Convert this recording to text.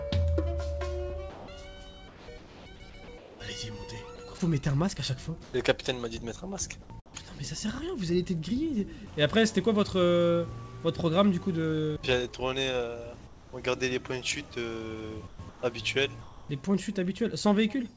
vous mettez un masque à chaque fois Le capitaine m'a dit de mettre un masque. Putain, mais ça sert à rien, vous allez être grillé. Et après, c'était quoi votre, euh, votre programme du coup de. J'allais tourner, euh, regarder les points de chute euh, habituels. Les points de chute habituels Sans véhicule